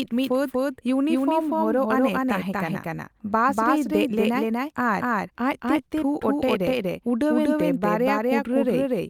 ᱢᱤᱫ ᱯᱷᱟᱹᱫ ᱤᱭᱩᱱᱤᱯᱷᱚᱨᱢ ᱦᱚᱨᱚᱜ ᱟᱱᱮ ᱛᱟᱦᱮᱸ ᱠᱟᱱᱟ, ᱵᱟᱥ ᱨᱮᱭ ᱫᱮᱡ ᱞᱮᱱᱟᱭ ᱟᱨ ᱟᱡᱛᱮ ᱴᱷᱩᱼᱚᱴᱮᱡᱨᱮ ᱩᱰᱟᱹᱣ ᱮᱱᱛᱮ ᱵᱟᱨᱭᱟ ᱠᱩᱴᱨᱟ ᱨᱮᱭ